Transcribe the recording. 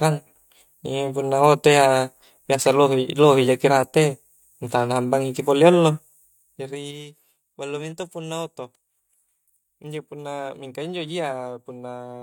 erang injo punna oto iya biasa ohe-biasa lohe jaki rate nu tala na hambangi ki pole allo jari ballo mento punna oto, injo punna mingka injo ji iya punna